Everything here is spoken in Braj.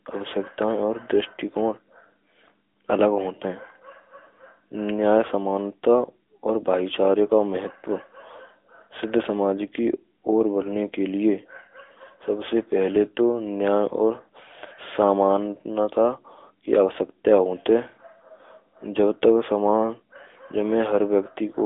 avashyaktaye aur drishtikon alag hote hain. Nyay samanta aur bhaichare ka mahatva sidh samaj ki aur badhne ke liye sabse pehle to nyay aur samanyata ki avashyakta hot hai. Jab tak samaj main har vyakti ko